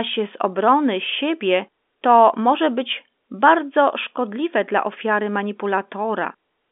się z obrony siebie, to może być bardzo szkodliwe dla ofiary manipulatora.